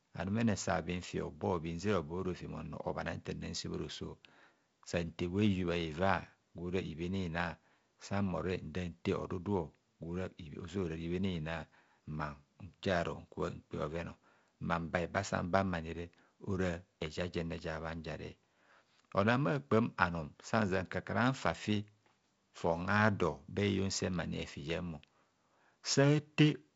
Anumene sabhia fi hobo bhinze hobor bha ro fem nnor obhana nta nna nse bha roso sante gwa hihubha hiva gwora ibhen inar, sanbhoro re nda nte odudu gwo jorara ibhen ina mma njiaru nka nkpe bhoven mman ba hiba san bam anire ora eja jene jabhan jare ona bhakpam sanja nka karanfi fon hador ba he yon sem efi jem sate